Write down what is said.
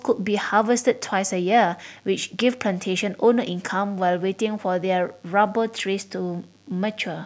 could be harvested twice a year which gave plantation owners income while waiting for their rubber trees to mature